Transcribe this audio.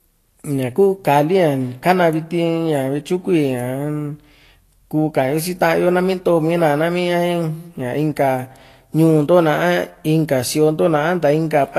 ñaku Kali ña kana viti ña vityu kuii´ña kú kaán yo si ta´an yo nami ntomi na nami a ña inka ñuu ntona a inka síoo ntona a nta inka